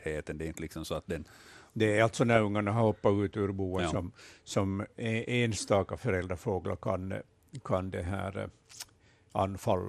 närheten. Det är inte liksom så att den... Det är alltså när ungarna har hoppat ut ur boet ja. som, som e-, enstaka föräldrafåglar kan, kan det här eh, anfalla.